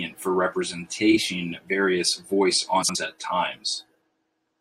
for representing various voice onset times.